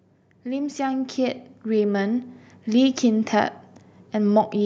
Lim Siang Keat Raymond Lee Kin Tat and MoK